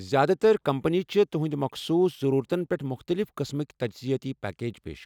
زِیٛادٕ تر کمپنیہِ چھِ تُہنٛدۍ مخصوٗص ضرورتَن پٮ۪ٹھ مُختلِف قٕسمٕک تجزیٲتی پیکج پیش